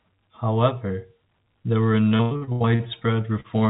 However, there were no widespread reforms